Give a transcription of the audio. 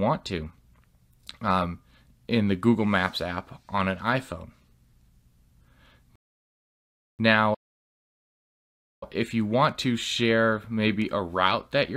want to um, in the Google Maps app on an iPhone. Now, if you want to share maybe a route that you're